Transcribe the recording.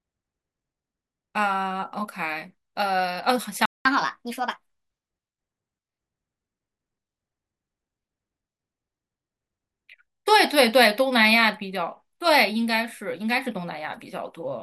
啊，OK，呃，呃，想好了，你说吧。对对对，东南亚比较，对，应该是应该是东南亚比较多，